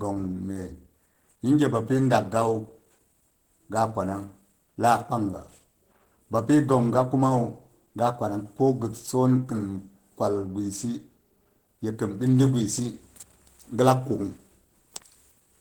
gong meh, yinge bapi daggawu ga kwanang laak pangda, bapi gonga kuma wu ga kwanang ko ghison khin kwal guisi ko khin ɓindi guisi ghi laak kukm